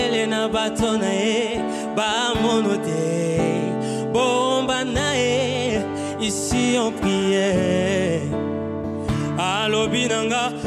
na les na ye bomba nae ici on priait à binanga,